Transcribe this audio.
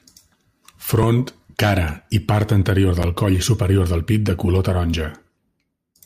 Front, cara i part anterior del coll i superior del pit de color taronja.